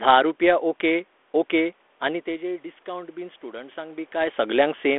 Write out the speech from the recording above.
धा रुपया okay, okay, आनी तेजेय डिस्कावन्ट बीन स्टुडंटसांक बी काय सगल्यांक सेम?